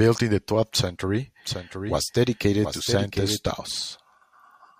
built in the twelfth century, was dedicated to Saint Eustace.